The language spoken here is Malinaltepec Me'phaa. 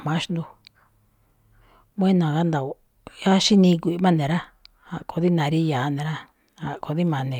ga̱jma̱á xndú, buína̱ gánda̱wo̱o̱ꞌ. Yáá xí nígui̱i̱ꞌ má ne̱ rá, a̱ꞌkho̱ rí na̱ríya̱aꞌ ne̱ rá, a̱ꞌkhue̱n dí ma̱ne